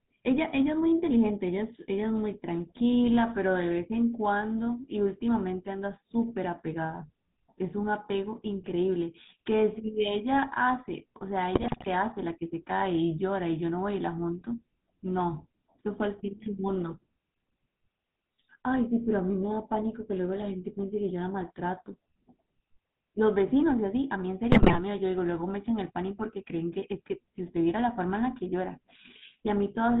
ella, ella es muy inteligente, ella es, ella es muy tranquila, pero de vez en cuando y últimamente anda súper apegada. Es un apego increíble, que si ella hace, o sea, ella se hace la que se cae y llora y yo no voy y la junto, no, eso fue el fin del mundo. Ay, sí, pero a mí me da pánico que luego la gente piense que yo la maltrato. Los vecinos y así, a mí en serio me da miedo, yo digo, luego me echan el pánico porque creen que es que si usted viera la forma en la que llora. Y a mí todas